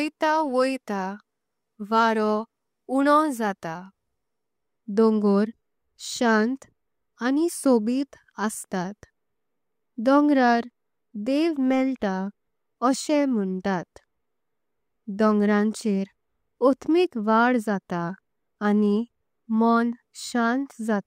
वयता वयता वारो उन्हो। जात डोंगर शांत आनि सोबीत असतात डोंगरार। देव मेळता ओक्सेम म्हणतात डोंगरांचर। आत्मिक व्हाड जात आनि मण शांत जात।